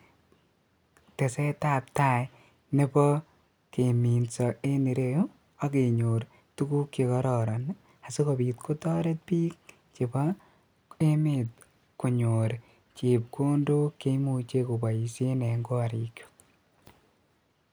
tesetab taii nebo keminso en ireyuu akenyor tukuk chekororon ii asikobiit kotoret biik chebo emet konyor chepkondok cheimuche koboishen en korikwak.